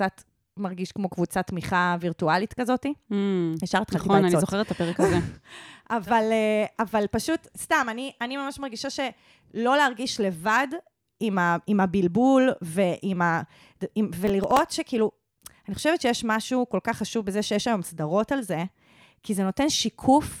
קצת מרגיש כמו קבוצת תמיכה וירטואלית כזאת. ישר mm, התחלתי בעצות. נכון, אני זוכרת את הפרק הזה. אבל, אה, אבל פשוט, סתם, אני, אני ממש מרגישה שלא להרגיש לבד עם, ה, עם הבלבול ועם ה, עם, ולראות שכאילו, אני חושבת שיש משהו כל כך חשוב בזה שיש היום סדרות על זה, כי זה נותן שיקוף.